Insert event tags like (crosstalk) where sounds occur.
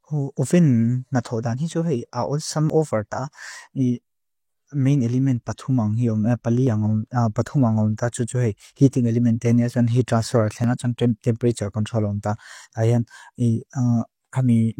O fin na thó dan, hi tsú hei aol sám óvár tá. I (hesitation) main element bátthumang hiu, mea palí ángón, bátthumang ángón. Tá tsú tsú hei heating element ténia, tsú hei heat transfer, ténia tsú hei temperature control ángón. Tá áyán, (hesitation) kami